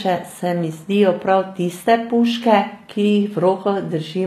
se mi zdijo prav tiste puške, ki jih v rokah držimo